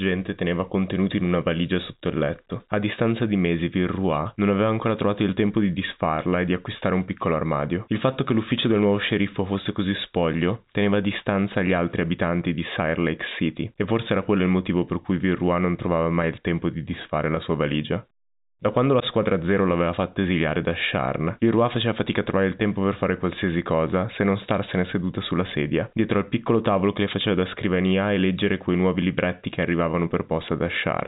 sergente teneva contenuti in una valigia sotto il letto. A distanza di mesi Virrua non aveva ancora trovato il tempo di disfarla e di acquistare un piccolo armadio. Il fatto che l'ufficio del nuovo sceriffo fosse così spoglio teneva a distanza gli altri abitanti di Sire Lake City, e forse era quello il motivo per cui Virrua non trovava mai il tempo di disfare la sua valigia. Da quando la squadra zero l'aveva fatta esiliare da Sharn, il Rua faceva fatica a trovare il tempo per fare qualsiasi cosa, se non starsene seduta sulla sedia, dietro al piccolo tavolo che le faceva da scrivania e leggere quei nuovi libretti che arrivavano per posta da Sharn.